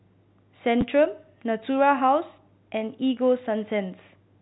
Centrum Natura House and Ego Sunsense